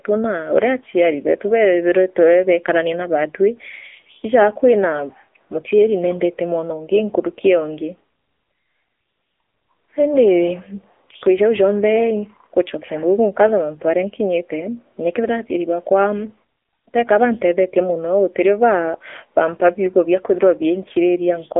naa uria achiari bee beetu beethiritwe beekarania naa batwi ijaa kwina muchiari neendete mwanongi nkuruierungi indii kwi jau jonthe inguchokeria Murungu nkatho nontu ana nkinyite nyaa kethira achiari baakwa teka baanthethetie mono gutirio baa bampa biugo bia kwithira biikiriria nkoro